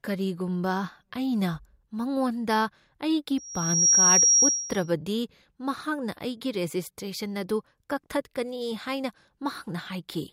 ꯀꯔꯤꯒꯨꯝꯕ ꯑꯩꯅ ꯃꯉꯣꯟꯗ ꯑꯩꯒꯤ ꯄꯥꯟ ꯀꯥꯔꯗ ꯎꯠꯇ꯭ꯔꯕꯗꯤ, ꯃꯍꯥꯛꯅ ꯑꯩꯒꯤ ꯔꯦꯖꯤꯁꯇ꯭ꯔꯦꯁꯟ ꯑꯗꯨ ꯀꯛꯊꯠꯀꯅꯤ ꯍꯥꯏꯅ ꯃꯍꯥꯛꯅ ꯍꯥꯏꯈꯤ꯫